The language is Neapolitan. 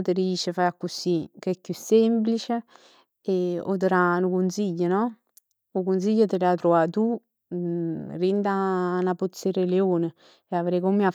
t' dice fai accussì che è chiù semplice e 'o t' dà nu cunsiglio no? 'O cunsiglio te l'e ha truvà tu dint 'a 'na pozza 'e Re Leone, 'e 'a verè comm 'e 'a